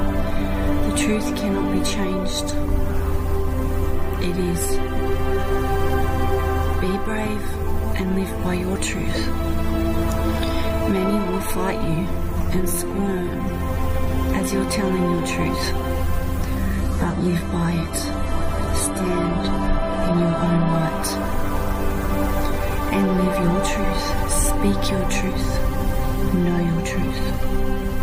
The truth cannot be changed. It is. Be brave and live by your truth. Many will fight you and squirm as you're telling your truth, but live by it. Stand in your own light and live your truth. Speak your truth. Know your truth.